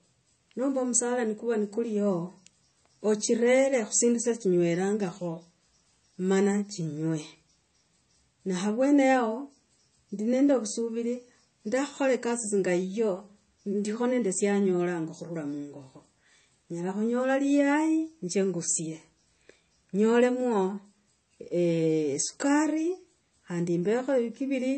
nomba omusala nikuva n kuliho ochirere sindu cha nywirangakho mana chinywee. Na avwene aho, ndi nende vusuviri ndakhakhola ekasi singa iyo, ndikho nende syanyolanga khurula mungokho, nyela khunyola livuyu nzye ngusye nyole mwo esukari, khandi imbekho kiviriti,